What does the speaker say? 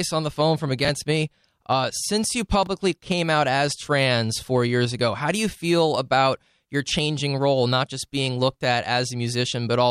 on the phone from Against Me. Uh, since you publicly came out as trans four years ago, how do you feel about your changing role, not just being looked at as a musician, but